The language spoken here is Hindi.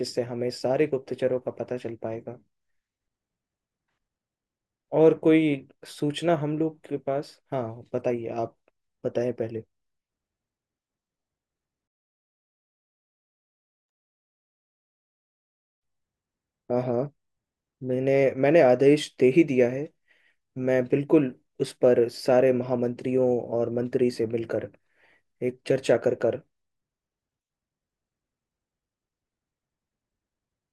जिससे हमें सारे गुप्तचरों का पता चल पाएगा और कोई सूचना हम लोग के पास हाँ बताइए आप बताएं पहले हाँ हाँ मैंने मैंने आदेश दे ही दिया है मैं बिल्कुल उस पर सारे महामंत्रियों और मंत्री से मिलकर एक चर्चा कर कर